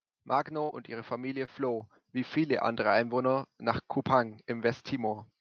Magno und ihre Familie floh, wie viele andere Einwohner nach Kupang in Westtimor.